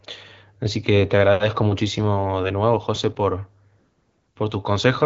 Así que te agradezco muchísimo de nuevo, José, por, por tus consejos